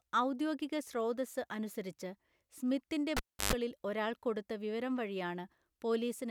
ഔദ്യോഗിക സ്രോതസ്സ് അനുസരിച്ച്, സ്മിത്തിൻ്റെ ബന്ധുക്കളിൽ ഒരാൾ കൊടുത്ത വിവരം വഴിയാണ് പോലീസിന്